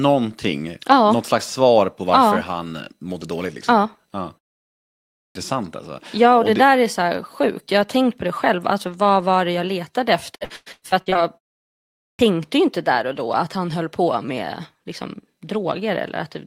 någonting, ja. något slags svar på varför ja. han eh, mådde dåligt. Liksom. Ja. Ja. intressant alltså. Ja, och, och det, det, där är så här sjukt. Jag har tänkt på det själv. Alltså vad var det jag letade efter? För att jag, tänkte ju inte där och då att han höll på med liksom, droger. Eller att det